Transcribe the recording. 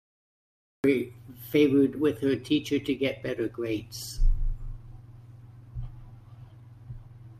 curry favored with her teacher to get better grades.